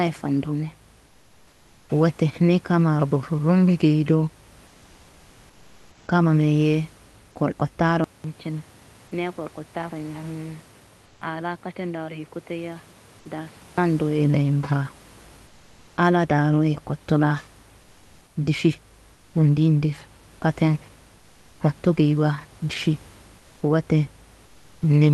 fandumiye. Wote niyi kammaro gofurumina geyi dowo, kammana yeyi koworkottaro namcin, ni- ye koworkottaro namina aa laa katendaaro yuko toya daa salandoye leyin ba, Allah daaro ye kotula difi. Nondi yindi katten kottu geyiwa difi. Wote nin,